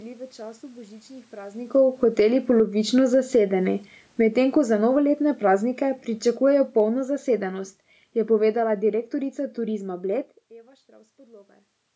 bili v času božičnih praznikov hoteli polovično zasedeni, medtem ko za novoletne praznike pričakujejo polno zasedenost, je povedala direktorica Turizma Bled Eva Štravs Podlogar.